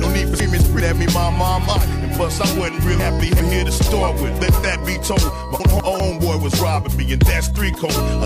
No need for screaming at me, my mama. my. And plus, I wasn't really happy here to start with. Let that be told. My was robbing me, and that's three cold. I